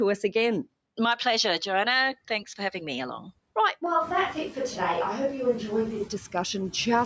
to us again. My pleasure, Joanna. Thanks for having me along. Right, well, that's it for today. I hope you enjoyed this discussion just